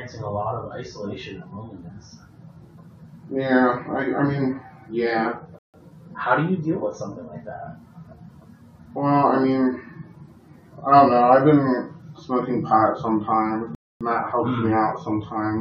a lot of isolation and loneliness. Yeah, I, I mean, yeah. How do you deal with something like that? Well, I mean, I don't know. I've been smoking pot sometimes, and that helps mm-hmm. me mm. out sometimes.